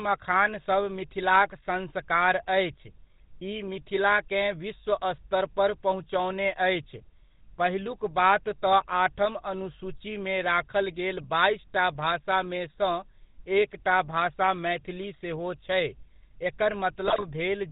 मखानसभ मिथिलाक संस्कार अछि, ई मिथिलाकेँ विश्व स्तरपर पहुँचओने अछि, पहिलुक बात तऽ आठम अनुसूचीमे राखल गेल बाइसटा भाषामेसँ एकटा भाषा मैथिली सेहो छै, एकर मतलब भेल